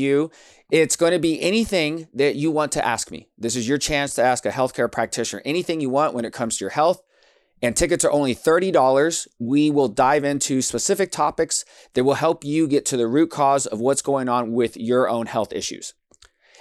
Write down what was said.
you, it's going to be anything that you want to ask me. This is your chance to ask a healthcare practitioner anything you want when it comes to your health and tickets are only $30. We will dive into specific topics that will help you get to the root cause of what's going on with your own health issues.